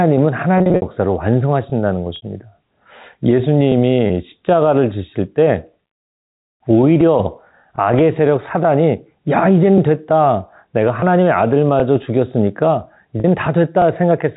하나님은 하나님의 역사를 완성하신다는 것입니다. 예수님이 십자가를 지실 때 오히려 악의 세력 사단이 야, 이젠 됐다. 내가 하나님의 아들마저 죽였으니까 이젠 다 됐다 생각했을